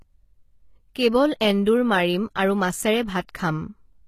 কেৱল এন্দুৰ মাৰিম আৰু মাছেৰে ভাত খাম